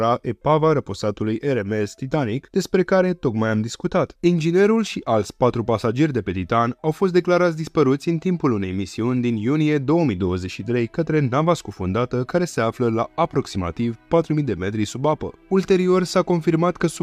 epava răposatului RMS Titanic, despre care tocmai am discutat. Inginerul și alți patru pasageri de pe Titan au fost declarați dispăruți în timpul unei misiuni din iunie 2023 către nava scufundată care se află la aproximativ 4000 de metri sub apă. Ulterior s-a confirmat că